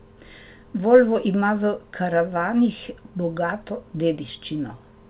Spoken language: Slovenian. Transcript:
Volvo ima v karavanih bogato dediščino.